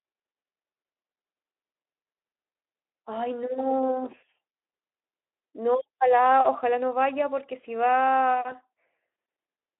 Ay, no, no, ojalá, ojalá no vaya, porque si va...